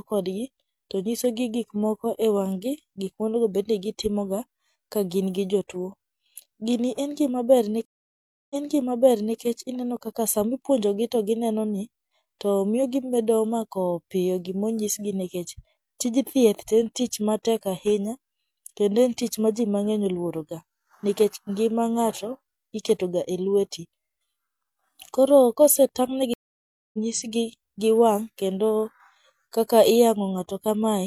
kodgi to nyisogi gik moko e wang'gi, gik monego obed ni gitimoga ka gin gi jatuo. Gini en gima maber nikech ineno kaka sama ipuonjo gi to gineno ni to miyo gimedo mako piyo gima onyisgi nikech tij thieth to en tich matek ahinya, kendo en tich ma ji mang'eny oluoro ga nikech ngima ng'ato, iketoga e lweti. Koro kosetang' negi onyisgi gi wang' kendo kaka iyang'o ng'ato kamae,